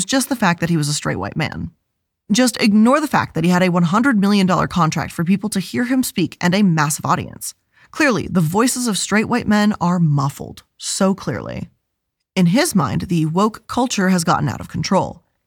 just the fact that he was a straight white man. Just ignore the fact that he had a $100 million contract for people to hear him speak and a massive audience. Clearly, the voices of straight white men are muffled, so clearly. In his mind, the woke culture has gotten out of control.